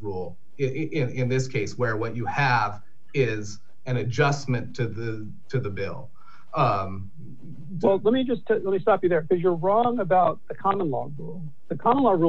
rule in, in, in this case, where what you have is an adjustment to the, to the bill. Um, well, let me just let me stop you there because you're wrong about the common law rule. The common law rule